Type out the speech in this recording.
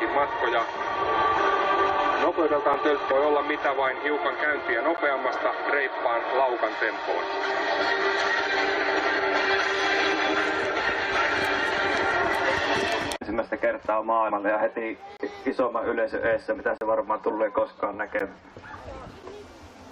matkoja. Nopeudeltaan töltti voi olla mitä vain hiukan käyntiä nopeammasta reippaan laukan tempoon. ensimmäistä kertaa maailmalle ja heti isomman yleisö eessä, mitä se varmaan tulee koskaan näkemään.